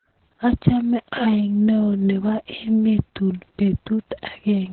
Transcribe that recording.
achame aek neo nebo emet tuun betut agenge